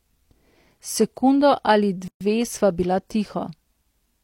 Sekundo ali dve sva bila tiho.